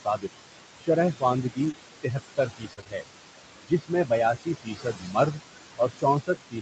مطابق شرح خواندگی تہتر فیصد ہے جس میں بیاسی فیصد مرد اور چوسٹھ فیصد